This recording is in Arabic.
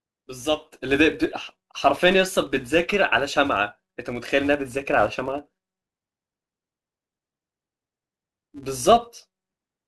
بالظبط اللي دا... ب- حرفيا يس بتذاكر على شمعة انت متخيل انها بتذاكر على شمعة بالظبط